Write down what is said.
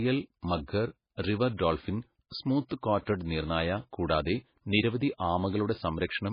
mugger, river dolphin, smooth coated നീർനായ, കൂടാതെ നിരവധി ആമകളുടെ സംരക്ഷണം